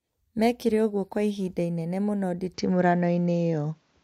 Mekĩre ũguo kwa ihinda inene mũno nditimũrano-inĩ ĩyo